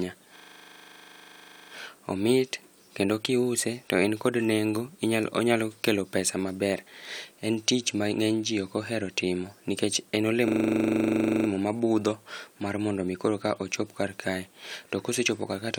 Omit kendo kiuse to en kod nengo, inyalo onyalo kelo pesa maber. En tich ma ngény ji ok ohero timo nikech en olemo ma budho mar mondo mi koro ka ochop kar kae. To kosechopo kar kae to